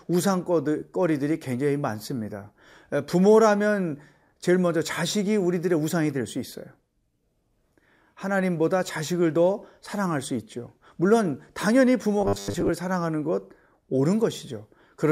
우상거리들이 굉장히 많습니다. 부모라면 제일 먼저 자식이 우리들의 우상이 될 수 있어요. 하나님보다 자식을 더 사랑할 수 있죠. 물론 당연히 부모가 자식을 사랑하는 것 옳은 것이죠.